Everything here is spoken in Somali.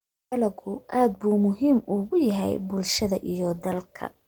Dalaggu aad buu muhiim ugu yahay bulshada iyo dalka.